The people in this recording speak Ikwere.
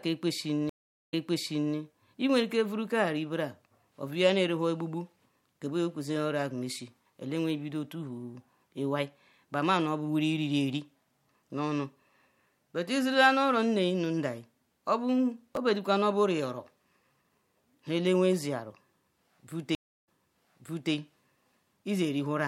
buke kwesine Iwerike vuru ka ri nbram ovu-yanu Ruwhor ngbugbu kebeye okuzi oro-egwumesi elewt bido otuwu Iwai bama nu obu wuri Irieri nuonu. But Idila, ni oronne nu ndayi obediko Iyoro bu nhe elewhe nzoyaru vute Iyerihura